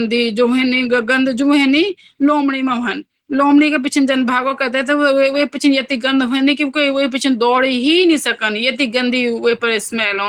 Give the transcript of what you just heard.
गिरगिटों सुणी की गिरगिट रंग बदन और जन क्वे जानवर रंग नई बदलदुं न वो जन घास माँ जलु हरु देखुनु मिटटी माँ जलु तह भुरू देखून और पाथर माँ जलु तोह पथर जणू रंग देखेलु मतलब इन की गिरगिट रंग बदनु और तोह मि